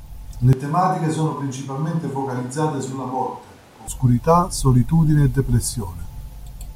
Le tematiche sono principalmente focalizzate sulla morte, oscurità, solitudine e depressione.